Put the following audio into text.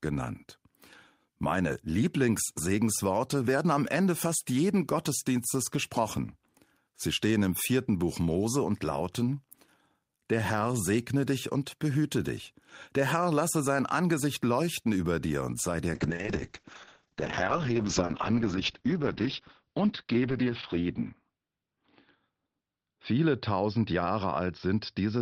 genannt. Meine Lieblingssegensworte werden am Ende fast jeden Gottesdienstes gesprochen. Sie stehen im vierten Buch Mose und lauten Der Herr segne dich und behüte dich. Der Herr lasse sein Angesicht leuchten über dir und sei dir gnädig. Der Herr hebe sein Angesicht über dich und gebe dir Frieden. Viele tausend Jahre alt sind diese